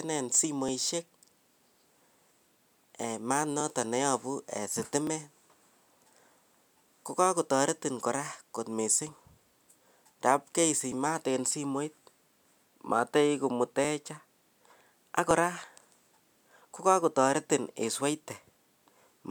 simoisyek mat notok nebunu sitimet kokakotaretin kora missing tab kaisich mat en simoit mataieku mutecha akora kakotaretin isweite